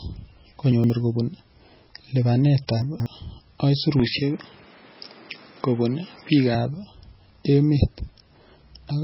konyor kopun lipanetbap aisurushek i, kopun piik ap emet ak